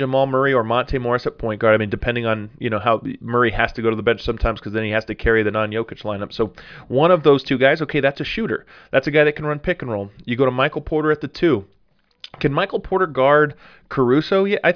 Jamal Murray or Monte Morris at point guard, I mean, depending on you know how Murray has to go to the bench sometimes because then he has to carry the non-Jokic lineup. So one of those two guys, okay, that's a shooter. That's a guy that can run pick and roll. You go to Michael Porter at the two. Can Michael Porter guard Caruso? Yeah, I